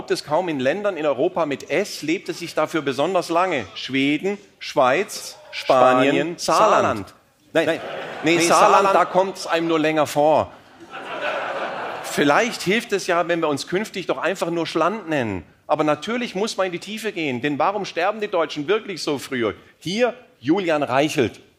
es kaum, in Ländern in Europa mit S lebt es sich dafür besonders lange. Schweden, Schweiz, Spanien, Saarland. Nein, nee, Saarland, da kommt es einem nur länger vor vielleicht hilft es ja, wenn wir uns künftig doch einfach nur Schland nennen. Aber natürlich muss man in die Tiefe gehen, denn warum sterben die Deutschen wirklich so früh? Hier Julian Reichelt,